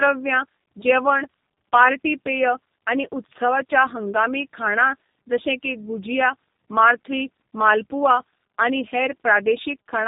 रंगद्रव्यां, जेवण, पार्टी पेय आनी उत्सवाच्या हंगामी खाणां जशे की गुजिया, माथ्री, मालपुआ आनी हेर प्रादेशिक खाणां